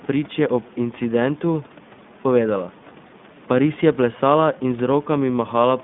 prič je ob incidentu povedala: "Paris je plesala in z rokami mahala